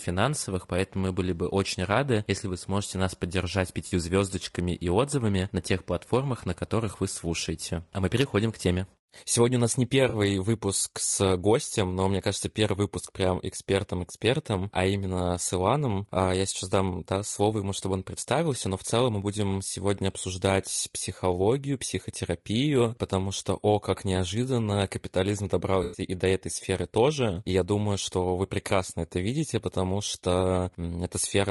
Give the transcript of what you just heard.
финансовых, поэтому мы были бы очень рады, если вы сможете нас поддержать пятью звездочками и отзывами на тех платформах, на которых вы слушаете. А мы переходим к теме. Сегодня у нас не первый выпуск с гостем, но, мне кажется, первый выпуск прям экспертом-экспертом, а именно с Иланом. А, я сейчас дам да, слово ему, чтобы он представился, но в целом мы будем сегодня обсуждать психологию, психотерапию, потому что, о, как неожиданно, капитализм добрался и до этой сферы тоже. И я думаю, что вы прекрасно это видите, потому что эта сфера